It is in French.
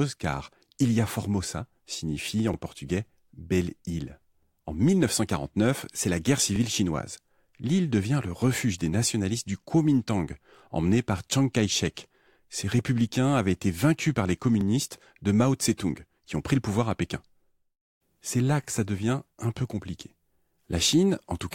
car Ilia Formosa signifie en portugais belle île. En 1949, c'est la guerre civile chinoise. L'île devient le refuge des nationalistes du Kuomintang, emmenés par Chiang Kai-shek. Ces républicains avaient été vaincus par les communistes de Mao Tse-tung, qui ont pris le pouvoir à Pékin c'est là que ça devient un peu compliqué. La Chine, en tout cas